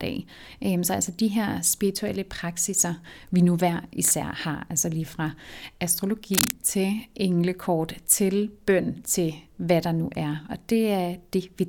Øhm, så altså de her spirituelle praksiser, vi nu hver især har, altså lige fra astrologi til englekort, til bøn, til hvad der nu er. Og det er det, vi